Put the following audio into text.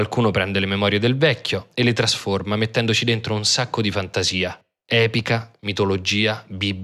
Qualcuno prende le memorie del vecchio e le trasforma mettendoci dentro un sacco di fantasia. Epica, mitologia, Bibbia,